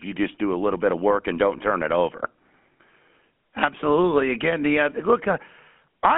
you just do a little bit of work and don't turn it over. Absolutely. Again, the uh, look, uh,